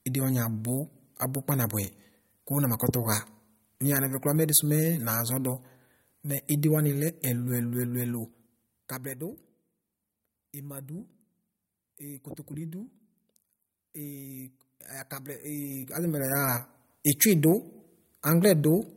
ɩdi wanɩ abʋ abʋ kpaa nabʋɛ kʋ wʋnama kʋtʋxa nɩyaxa nɛvɛ klʋa mɛ naʒɔdɔ mɛ ɩdi wanɩ lɛ ɛlʋ ɛlʋ ɛlʋ kablɛ dʋ ema dʋ e kotokoli dʋ akablɛ aʒɔɛnʋ mɛ layɛa ɩtsʋi dʋ anglɛ dʋ